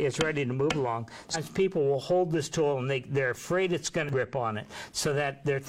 it's ready to move along. Sometimes people will hold this tool and they, they're afraid it's going grip on it so that they're